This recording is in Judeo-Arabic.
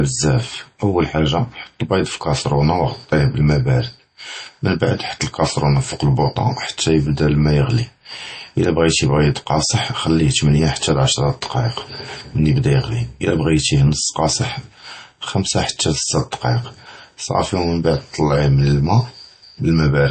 בְּזַבַּא, אוּלָא חַאגָּה חַטּ בֵּי בְּכַּסֶּרוֹנָה וְכַּטֶּה בְּל-מַא בַּרְד, מִנְּבַּעְד כַּטּ בֵּכַּסֶּרוֹנָה עַל אֶל-בּוּטָה וְחַתָּא יִבְּדָּא אֶל-מַא יַגְלִי. אִלָּא בְּגִ'ת בֵּי קָאשְש, תְּחַתּוֹ לְתַמָנִיָה עַד עֲשָׂרָה דַּקָּאִיק מִן שִּׁבְּדּוֹ יַגְלִי. אִלָּא בְּגִ'ת נֶצְפִי חֲצִי-קָאשְש, חֲמֵשׁ עַד שֵׁשׁ דַּקָּאִיק, סַפִּי. מִנְּבַּעְד, צַלְּעִיּוּ מִן הַמַּא לַמַּא בַּרְד